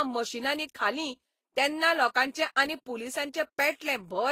मिशिनांनी खालीं तेन्ना लोकांचें आनी पुलिसांचें पेटलें भऱ